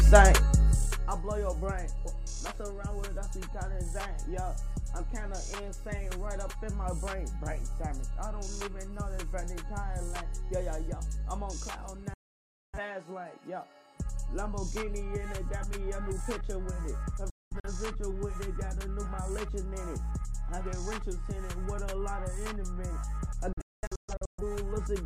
cent. I blow your brain. Mess around with us, we got insane. Yeah, I'm kinda insane right up in my brain. Brain damage. I don't even know this brain is kinda like. Yeah, yeah, yeah. I'm on cloud nine fast lane. Yeah. Lamborghini in it, got me a new picture with it. A picture with it, got a new my legend in it. I get riches in it with a lot of enemies. I got a lot of rulers that